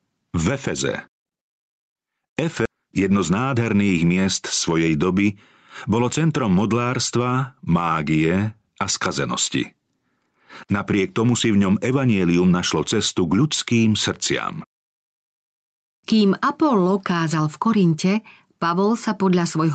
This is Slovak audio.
V Efeze Efes, jedno z nádherných miest svojej doby, bolo centrom modlárstva, mágie a skazenosti. Napriek tomu si v ňom evanielium našlo cestu k ľudským srdciam. Kým Apollo kázal v Korinte, Pavol sa podľa svojho